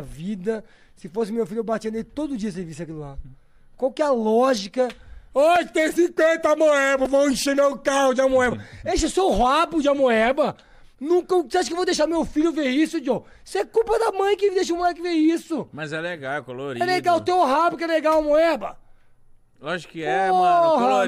vida. Se fosse meu filho, eu batia nele todo dia se visse aquilo lá. Qual que é a lógica? Hoje tem 50 moeba, vou encher meu carro de amoeba. Enche seu rabo de amoeba. Nunca. Você acha que eu vou deixar meu filho ver isso, Joe? Isso é culpa da mãe que deixa o moleque ver isso. Mas é legal, é colorido. É legal o teu rabo que é legal, moeba. Lógico que é, Porra, mano.